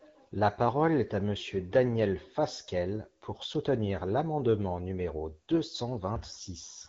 La parole est à Monsieur Daniel Fasquelle, pour soutenir l’amendement numéro deux cent vingt-six.